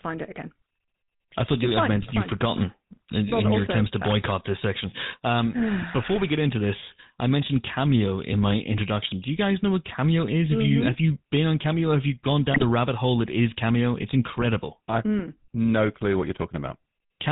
find it again. I thought you fine, meant you would forgotten in, well, in your attempts to that. Uh, boycott this section. Um, before we get into this, I mentioned Cameo in my introduction. Do you guys know what Cameo is? Have mm-hmm. you have you been on Cameo? Have you gone down the rabbit hole that is Cameo? It's incredible. I mm. no clue what you're talking about.